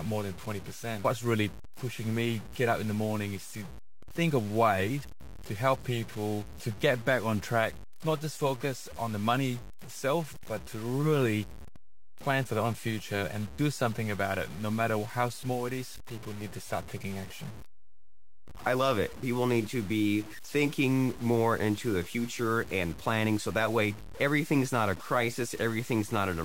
up more than 20%. What's really pushing me get up in the morning is to think of ways to help people to get back on track, not just focus on the money itself, but to really plan for their own future and do something about it. No matter how small it is, people need to start taking action. I love it. People need to be thinking more into the future and planning. So that way, everything's not a crisis, everything's not an